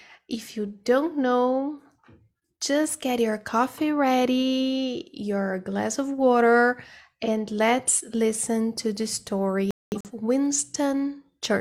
If you don't know, just get your coffee ready, your glass of water, and let's listen to the story of Winston